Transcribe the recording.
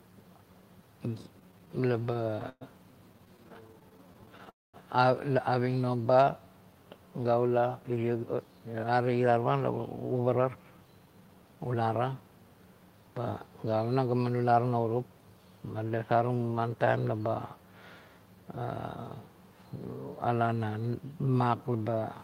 leba aving noba ga ula are irarung la uvarar ulare govavana la ulava laiulara lourup pa tale saverung man tai leba ala na mak leba